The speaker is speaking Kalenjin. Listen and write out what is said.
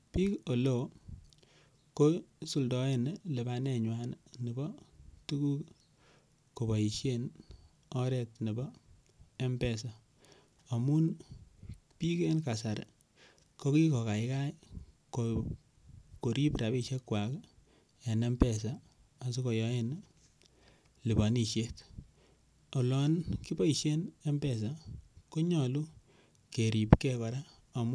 Biik ele oo ko isuldaen lipanenywan nebo tuguk koboisien oret nebo M-Pesa amun biik en kasari kokigokaikai korip rabishek kwak en M-Pesa asikoyoen liponisiet. Olon kiboisien M-Pesa konyolu keripge kora